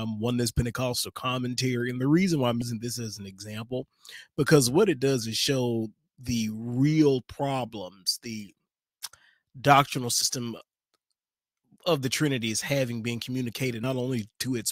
oneness Pentecostal commentary. And the reason why I'm using this as an example, because what it does is show the real problems the doctrinal system of the Trinity is having been communicated not only to its